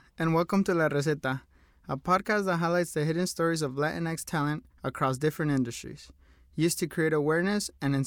and welcome to La Receta, a podcast that highlights the hidden stories of Latinx talent across different industries, used to create awareness and